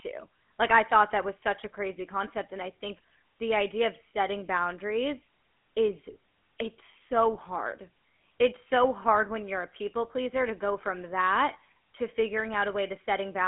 to. Like I thought that was such a crazy concept and I think the idea of setting boundaries is it's so hard. It's so hard when you're a people pleaser to go from that to figuring out a way to setting